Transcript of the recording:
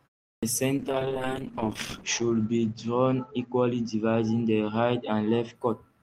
The centre line of should be drawn equally dividing the right and left court.